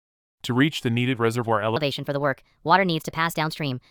To reach the needed reservoir elevation for the work, water needs to pass downstream,